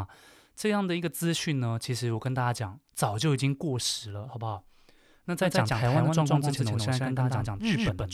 这样的一个资讯呢，其实我跟大家讲，早就已经过时了，好不好？那在讲台湾的状况之前呢，我现在跟大家讲日本的